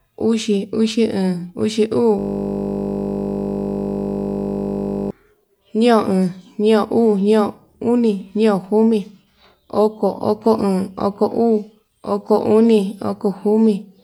uxi, uxi oon, uxi uu, ñeo oon, ñeon uu, ñeon oni, ñeon komi, oko, oko oon, oko uu, oko oni, oko komi,